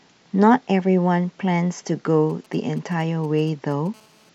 not everyone plans to go the entire way though